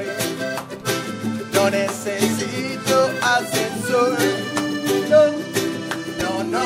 no necesito ascensor. No, no, no,